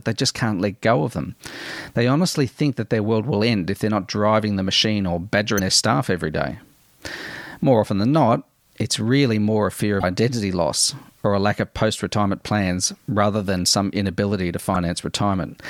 they just can't let go of them. They honestly think that their world will end if they're not driving the machine or badgering their staff every day. More often than not, it's really more a fear identity loss or a lack of post retirement plans rather than some inability to finance retirement.